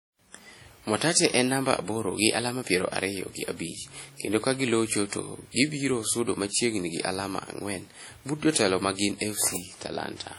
Mwatate en namba aboro gi alama piero ariyo gi abich kendo ka gilocho to gibiro sudo machiegni gi alama ang'wen but jotelo ma gin FC Talanta.